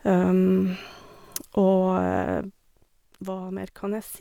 Og hva mer kan jeg